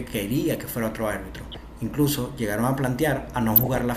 quería que fuera otro árbitro. Incluso llegaron a plantear a no jugar la